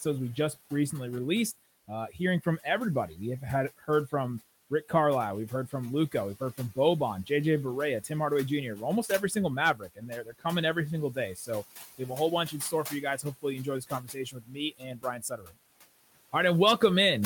we just recently released. Uh, hearing from everybody, we have had heard from Rick Carlisle, we've heard from Luka, we've heard from Boban, JJ Barea, Tim Hardaway Jr., almost every single Maverick, and they're they're coming every single day. So we have a whole bunch in store for you guys. Hopefully, you enjoy this conversation with me and Brian Sutterer. All right, and welcome in